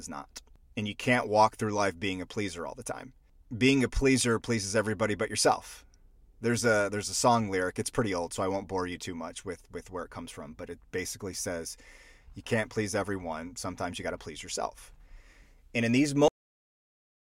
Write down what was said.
is not. And you can't walk through life being a pleaser all the time. Being a pleaser pleases everybody but yourself. There's a there's a song lyric. It's pretty old, so I won't bore you too much with with where it comes from, but it basically says you can't please everyone. Sometimes you got to please yourself. And in these moments,